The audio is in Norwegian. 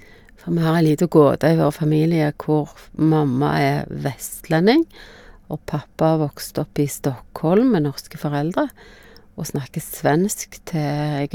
For vi har ei lita gåte i vår familie, hvor f mamma er vestlending, og pappa har vokst opp i Stockholm med norske foreldre og snakker svensk til